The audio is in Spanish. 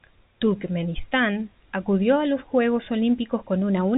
Turkmenistán acudió a los Juegos con una